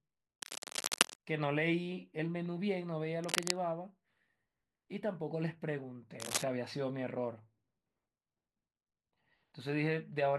que no leí el menú bien, no veía lo que llevaba y tampoco les pregunté, o sea, había sido mi error. Entonces dije, de ahora